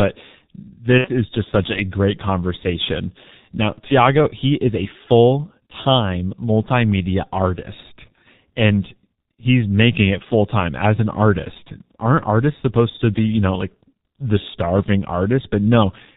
but this is just such a great conversation. Now, Tiago, he is a full time multimedia artist, and he's making it full time as an artist. Aren't artists supposed to be, you know, like the starving artist, but no,